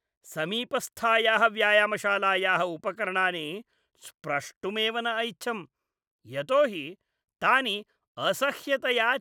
समीपस्थायाः व्यायामशालायाः उपकरणानि स्प्रष्टुमेव न ऐच्छम्, यतो हि तानि असह्यतया